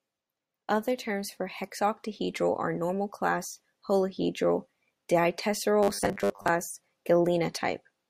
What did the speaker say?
Other terms for hexoctahedral are: normal class, holohedral, ditesseral central class, galena type.